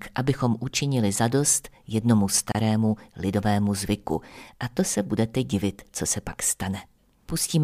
abychom učinili zadost jednomu starému lidovému zvyku. A to se budete divit, co se pak stane. Pustíme